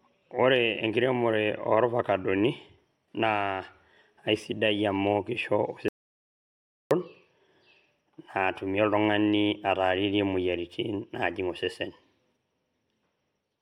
Ore enkiremore oo ovakadoni naa isidai amu kisho osesen natumie oltung`ani ataararie moyiaritin naajing osesen.